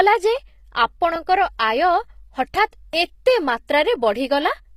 ଯେ ଆପଣଙ୍କର ଆୟ ହଠାତ୍ ଏତେ ମାତ୍ରାରେ ବଢ଼ିଗଲା?